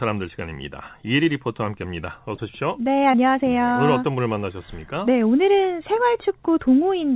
사람들 시간입니다. 이혜리 리포터와 함께합니다. 어서 오십시오. 네, 안녕하세요. 네, 오늘 어떤 분을 만나셨습니까? 네, 오늘은 생활축구 동호인들